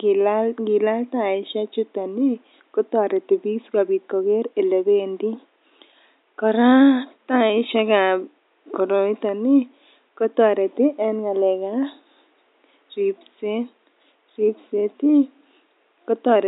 ngilal taisiek chuton ih kotoreti biik sikoker elebendii, kora taisiek ab koroiton ih kotoreti en ng'alek ab ripset, ripset ih kotoreti